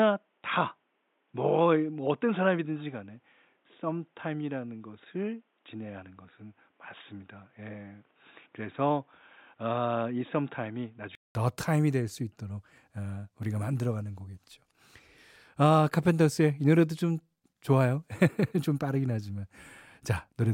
다 뭐, 뭐 어떤 사람이든지 간에 썸타임이라는 것을 지내야 하는 것은 맞습니다. 예. 그래서 아, 이 썸타임이 나중에 너 타임이 될 수 있도록 아, 우리가 만들어가는 거겠죠. 아, 카펜더스의이 노래도 좀 좋아요. 좀 빠르긴 하지만. 자, 노래